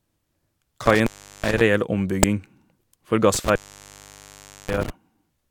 reell ombygging, for